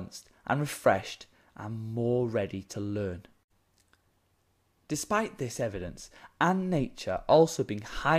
and refreshed and more ready to learn. Despite this evidence and nature also being highly